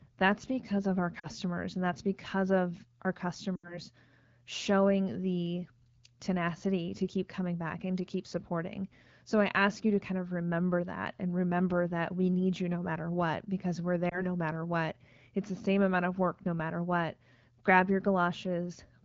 That's because of our customers, and that's because of our customers showing the tenacity to keep coming back and to keep supporting. So I ask you to kind of remember that and remember that we need you no matter what because we're there no matter what. It's the same amount of work no matter what grab your galoshes,